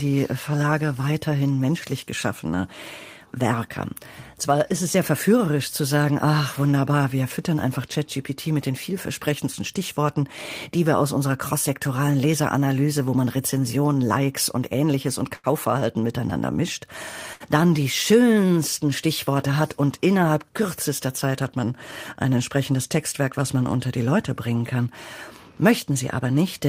die Verlage weiterhin menschlich geschaffene Werke. Zwar ist es sehr verführerisch zu sagen, ach wunderbar, wir füttern einfach ChatGPT mit den vielversprechendsten Stichworten, die wir aus unserer crosssektoralen Leseranalyse, wo man Rezensionen, Likes und ähnliches und Kaufverhalten miteinander mischt, dann die schönsten Stichworte hat und innerhalb kürzester Zeit hat man ein entsprechendes Textwerk, was man unter die Leute bringen kann möchten sie aber nicht,